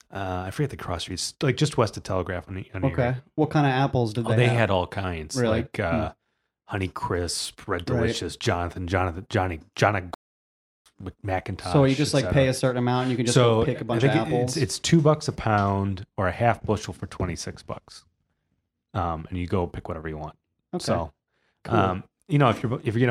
uh, I forget the cross streets, like just west of Telegraph. On, on okay, Erie. what kind of apples did oh, they? They have? had all kinds, really? like uh, hmm. Honey Crisp, Red Delicious, right. Jonathan, Jonathan, Johnny, Johnny McIntosh. So you just like pay a certain amount, and you can just so pick a bunch of apples. It's, it's two bucks a pound or a half bushel for twenty six bucks um, and you go pick whatever you want. Okay. So, cool. um, you know, if you're if you're getting